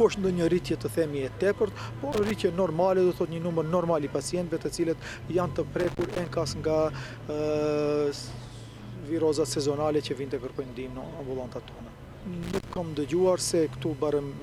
është ndonjë rritje të themi e tepërt, por rritje normale, do thotë një numër normal i pacientëve të cilët janë të prekur enkas pikas nga virozat sezonale që vinë të kërkojnë ndihmë në ambulantat tonë. Nuk kam dëgjuar se këtu barëm